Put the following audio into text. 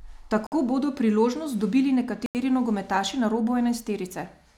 Tako bodo priložnost dobili nekateri nogometaši na robu enajsterice.